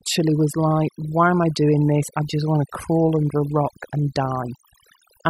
literally was like, Why am I doing this? I just want to crawl under a rock and die.